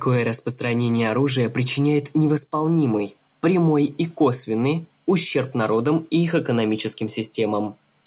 Такое распространение оружия причиняет невосполнимый — прямой и косвенный — ущерб народам и их экономическим системам.